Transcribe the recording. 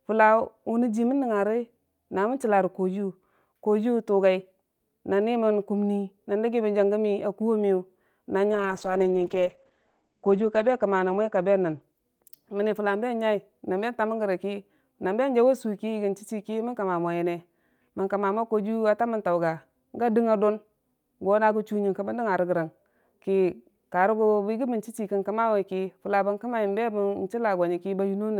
fula wune jiman nangngari na man kamura kojiyu, kojiyu tagai na niman kumni na daggiman jagammi a kuwo miyu n'nya sulani nyangke, kojiyu a be a kama nan mwe, manni no fula be nyai na taman gara ki na be jau suuki na tammen garaki ban kama mo nyanne man kamo mo kojiyu a taman taman ga, kojiyu ga dun gona ga chu nyangka ban nangngagara gan, ki kara gu ban chi ki kamaiki na be chila ki ba yuno nan